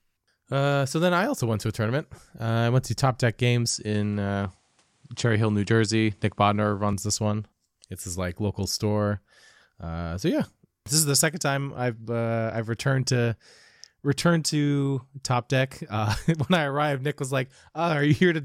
Uh, so then I also went to a tournament. Uh, I went to Top Deck Games in uh, Cherry Hill, New Jersey. Nick Bodner runs this one. It's his like local store. Uh, so yeah, this is the second time I've uh, I've returned to returned to Top Deck. Uh, when I arrived, Nick was like, oh, "Are you here to